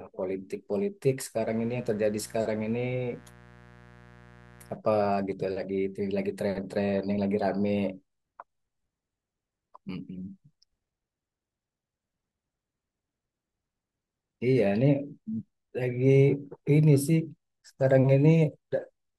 politik-politik sekarang ini yang terjadi sekarang ini apa gitu lagi lagi tren-tren yang lagi rame. Mm-mm. Iya, ini lagi ini sih sekarang ini da-